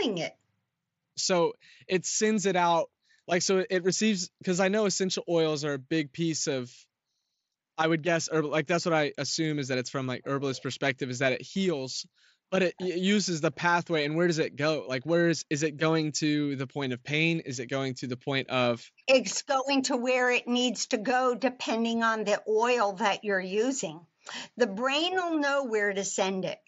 it so it sends it out like so it receives because i know essential oils are a big piece of i would guess or like that's what i assume is that it's from like herbalist perspective is that it heals but it, it, uses the pathway and where does it go like where is is it going to the point of pain is it going to the point of it's going to where it needs to go depending on the oil that you're using the brain will know where to send it